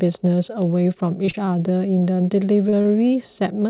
business away from each other in the delivery segment